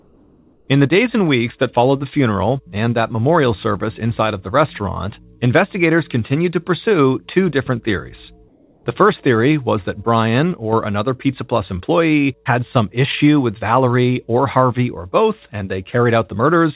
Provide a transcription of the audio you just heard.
In the days and weeks that followed the funeral and that memorial service inside of the restaurant, investigators continued to pursue two different theories. The first theory was that Brian or another Pizza Plus employee had some issue with Valerie or Harvey or both, and they carried out the murders